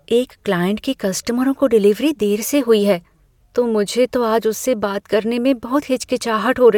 एक क्लाइंट के कस्टमरों को डिलीवरी देर से हुई है, तो मुझे तो आज उससे बात करने में बहुत हिचकिचाहट हो